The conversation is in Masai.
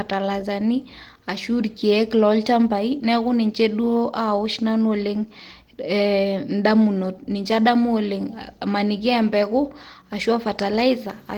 fatalaizani, ashuu irkeek lolchambai. Neeku nje duo awosh nanu ndamunot, ninje adamu oleng' maniki a embeku ashu a fertilizer